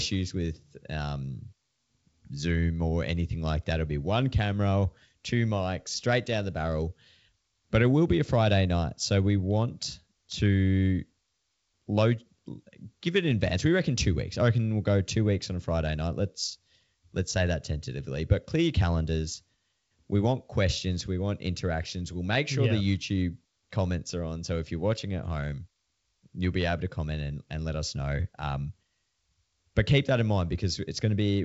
issues with um, Zoom or anything like that. It'll be one camera, two mics, straight down the barrel. But it will be a Friday night. So we want to load give it in advance. We reckon two weeks. I reckon we'll go two weeks on a Friday night. Let's let's say that tentatively. But clear your calendars. We want questions. We want interactions. We'll make sure yeah. the YouTube comments are on. So if you're watching at home, you'll be able to comment and, and let us know. Um, but keep that in mind because it's going to be